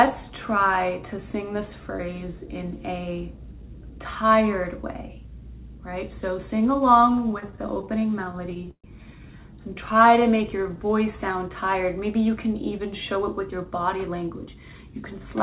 let's try to sing this phrase in a tired way right? So sing along with the opening melody and try to make your voice sound tired. Maybe you can even show it with your body language. You can